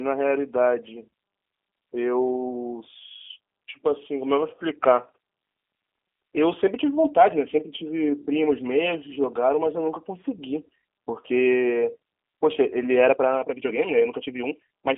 na realidade. Eu, tipo assim, como eu vou explicar? Eu sempre tive vontade, né? Sempre tive primos meus que jogaram, mas eu nunca consegui. Porque, poxa, ele era pra, pra videogame, né? Eu nunca tive um. Mas